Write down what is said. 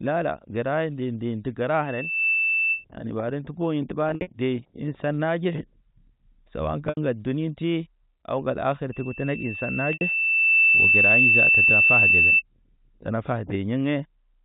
lala gəra ndi nde gəra hanen. Ani barek te ko inte bak de inse naje, sowakan ha duniti, aw gad akat. Ter te go tene in sa naje o gəra ḭ zaata ta fa degen, tana fa de yeyḛ